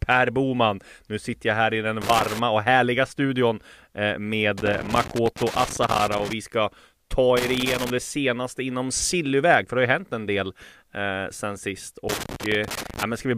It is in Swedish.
Per Boman. Nu sitter jag här i den varma och härliga studion eh, med eh, Makoto Asahara och vi ska ta er igenom det senaste inom Sillyväg, för det har ju hänt en del eh, sen sist. Och eh, ja, men ska vi